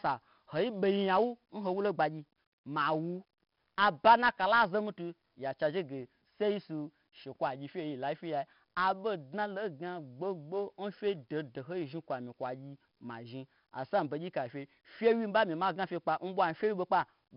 mwasa hoibei nyawnu nho wulo n gbagyi mawu aba nna akala zomitu yachi ajege sai nsu shekwoyia gyifye n yi n laifyiyai. Aɓo dnalo n gna gbogbo n fye doho doho yi zhni kwa mi kwagyi mazhni asambegyika n fyei fye wyi n mi ɓa myi ma gnafye fyewyi ɓo kpa